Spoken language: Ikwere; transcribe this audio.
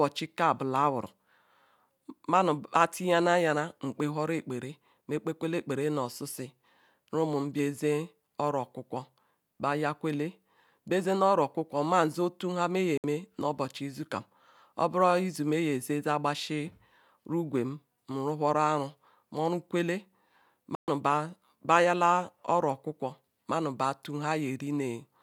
oboch ke abulara atiyana ayara mkpekpere mea kpe kwele ekpere nu osie osie rumum beaze oro okwukwo bayakwele oro okwukwo mazeotu nha meamea kezikam obura ezi mazeza kpazi rugwem nruhuru bayala oro kwukwo atu nha age eri nu